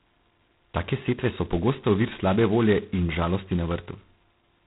Take setve so pogosto vir slabe volje in žalosti na vrtu.